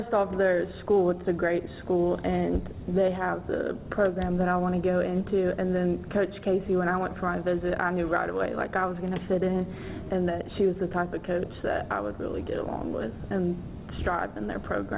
off, their school, it's a great school, and they have the program that I want to go into. And then Coach Casey, when I went for my visit, I knew right away, like, I was going to fit in and that she was the type of coach that I would really get along with and strive in their program.